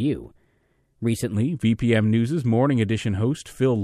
view. Recently, VPM News' Morning Edition host Phil